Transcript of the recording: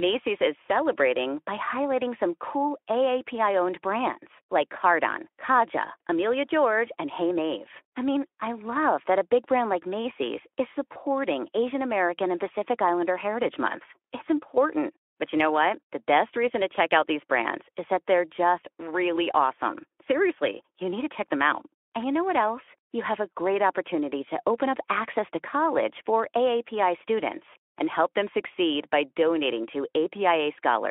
Macy's is celebrating by highlighting some cool AAPI owned brands like Cardon, Kaja, Amelia George, and Hey Mave. I mean, I love that a big brand like Macy's is supporting Asian American and Pacific Islander Heritage Month. It's important. But you know what? The best reason to check out these brands is that they're just really awesome. Seriously, you need to check them out. And you know what else? You have a great opportunity to open up access to college for AAPI students and help them succeed by donating to APIA Scholars.